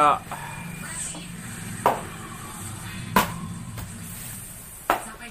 ya